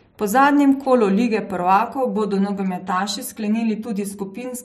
Po zadnjem kolu lige prvakov bodo nogometaši sklenili tudi skupinski